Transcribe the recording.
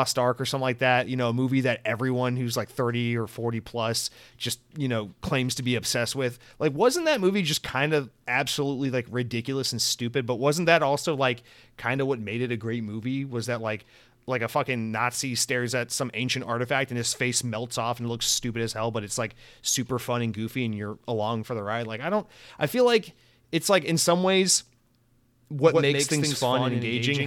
Lost Ark or something like that, you know, a movie that everyone who's like 30 or 40 plus just, you know, claims to be obsessed with. Like, wasn't that movie just kind of absolutely like ridiculous and stupid? But wasn't that also like kind of what made it a great movie? Was that like, like a fucking Nazi stares at some ancient artifact and his face melts off and looks stupid as hell, but it's like super fun and goofy and you're along for the ride? Like, I don't, I feel like it's like in some ways, what makes things fun and engaging